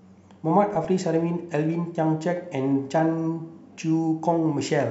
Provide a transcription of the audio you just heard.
Mohammad Arif Suhaimi Alvin Tan Cheong Kheng and Chan Chew Koon Michael